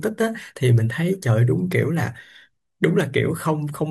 tích á thì mình thấy trời ơi, đúng kiểu là đúng là kiểu không không